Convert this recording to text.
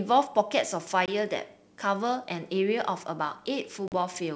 involved pockets of fire that cover and area of about eight football